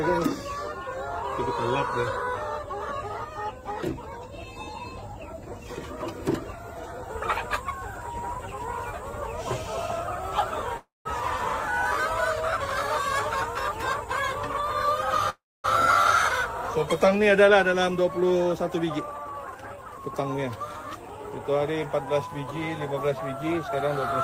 ya guys. So petang ni adalah dalam 21 biji Petang ni ya Itu hari 14 biji, 15 biji Sekarang 21